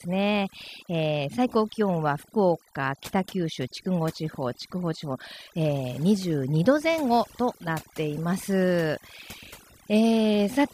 すね、えー、最高気温は福岡北九州筑後地方筑豊地方、えー、22度前後となっています。えー、さ